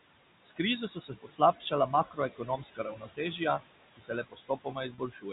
S krizo so se poslabšala makroekonomska ravnotežja, ki se le postopoma izboljšujejo.